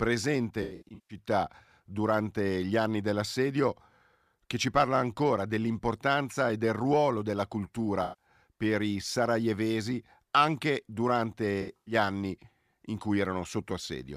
presente in città durante gli anni dell'assedio, che ci parla ancora dell'importanza e del ruolo della cultura per i sarajevesi anche durante gli anni in cui erano sotto assedio.